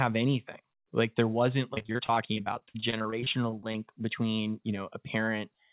have anything. Like there wasn't, like you're talking about, the generational link between, you know, a parent